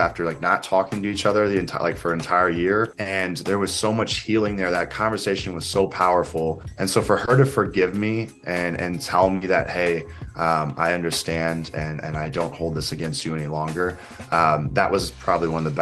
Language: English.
after like not talking to each other the entire like for an entire year and there was so much healing there that conversation was so powerful and so for her to forgive me and and tell me that hey um, I understand and and I don't hold this against you any longer um, that was probably one of the